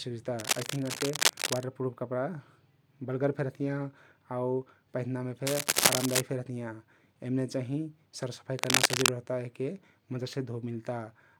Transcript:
सिक्जिता । अइस्तहिं करके वाटर प्रुफ कपडा बलगर फे रहतियाँ आउ पैंधनामे फे आरामदायी फे रहतियाँ । यमने चाहिं सरसफाई कर्ना सजिलो रहता । यहके मजासे धो मिल्ता